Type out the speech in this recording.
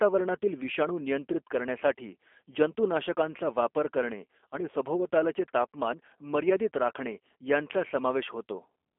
वातावरणातील विषाणू नियंत्रित करण्यासाठी जंतुनाशकांचा वापर करणे आणि सभोवतालचे तापमान मर्यादित राखणे यांचा समावेश होतो.